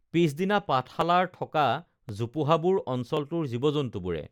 পিছদিনা পাঠশালাৰ থকা জোপোহাবোৰ অঞ্চলটোৰ জীৱজন্তুবোৰে